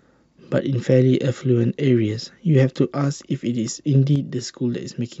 but in fairly affluent areas you have to ask if IT is indeed the school that is making